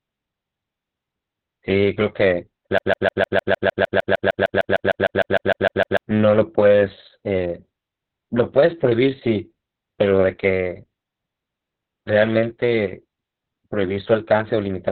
Sí, creo que el no lo puedes, eh, lo puedes prohibir, sí, pero de que realmente prohibir su alcance o limitar